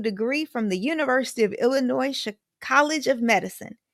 degree from the University of Illinois College of Medicine